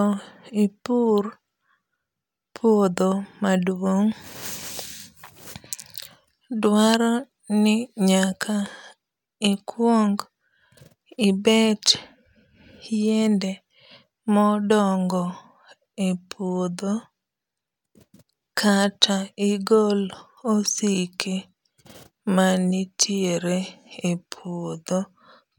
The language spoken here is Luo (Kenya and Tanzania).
ipur puodho maduong', dwaro ni nyaka ikuong ibet yiende modongo e puodho kata igol osike manitiere e puodho.